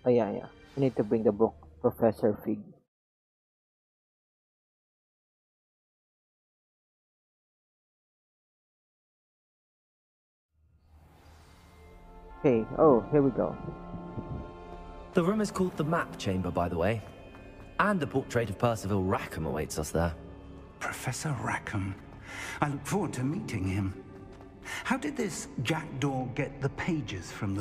Oh, yeah, yeah. We need to bring the book, Professor Fig. Okay, oh, here we go. The room is called the Map Chamber, by the way. And a portrait of Percival Rackham awaits us there. Professor Rackham. I look forward to meeting him. How did this Jackdaw get the pages from the